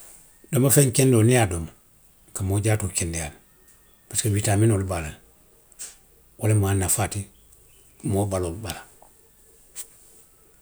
Domofeŋ kendoo, niŋ i ye a domo. a ka moo jaatoo kendeyaa le. Parisiko witaminoo be a la le. Wo lemu a nafaa ti moolu baloolu bala.